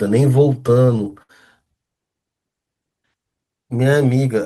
nem voltando. Minha amiga,